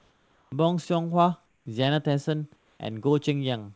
Bong Hwa Zena Tessensohn and Goh Cheng Liang